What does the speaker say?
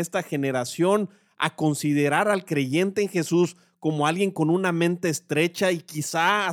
esta generación a considerar al creyente en Jesús como alguien con una mente estrecha y quizá